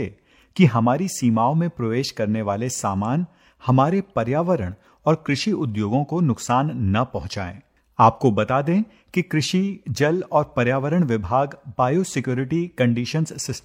कि हमारी सीमाओं में प्रवेश करने वाले सामान हमारे पर्यावरण और कृषि उद्योगों को नुकसान न पहुंचाएं। आपको बता दें कि कृषि जल और पर्यावरण विभाग बायोसिक्योरिटी कंडीशंस सिस्टम